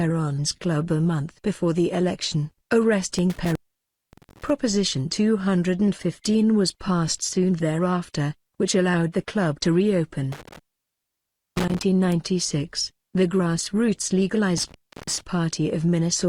Peron's club a month before the election, arresting Proposition 215 was passed soon thereafter, which allowed the club to reopen. 1996, the grassroots legalized party of Minnesota